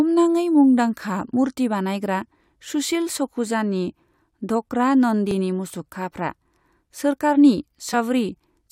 बुहुमनाङै मुंदांखा मूर्ति बानायग्रा, सुशील सखुजानि ढ'क्रा नन्दीनि मुसुखाफ्रा सोरखारनि शबरी